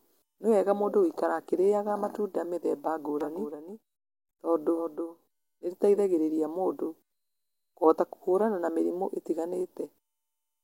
nĩ wega mũndũ gũikara akĩrĩyaga matunda ngũrani, tondũ nĩ rĩteithagĩrĩria mũndũ kũhota kũhũrana na mĩrimũ ĩtiganĩte,